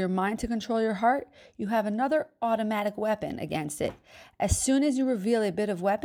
your mind to control your heart, you have another automatic weapon against it. As soon as you reveal a bit of weapon,